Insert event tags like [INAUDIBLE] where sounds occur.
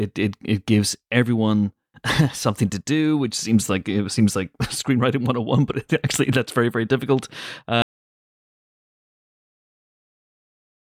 it it, it gives everyone [LAUGHS] something to do, which seems like it seems like [LAUGHS] screenwriting 101, but it, actually that's very very difficult uh,